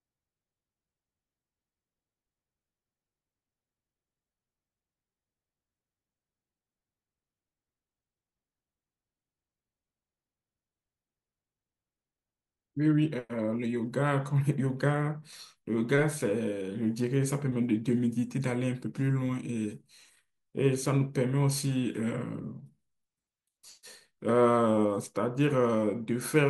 Oui, oui, euh, le yoga, quand le yoga, le yoga, c'est, je dirais, ça permet de, de méditer, d'aller un peu plus loin et, et ça nous permet aussi, euh, euh, c'est-à-dire, euh, de faire